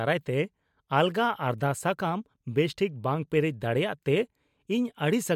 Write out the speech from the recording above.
ᱫᱟᱨᱟᱭ ᱛᱮ ᱟᱞᱜᱟ ᱟᱨᱫᱟᱥ ᱥᱟᱠᱟᱢ ᱵᱮᱥ ᱴᱷᱤᱠ ᱵᱟᱝ ᱯᱮᱨᱮᱡ ᱫᱟᱲᱮᱭᱟᱜ ᱛᱮ ᱤᱧ ᱟᱹᱲᱤᱥ